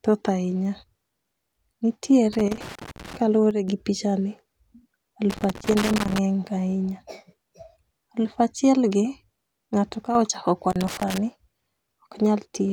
thoth ahinya, nitiere kalure gi pichani, aluf achiende mang'eny ahinya. Aluf achielgi, ng'ato ka ochako kwano sani, ok nyal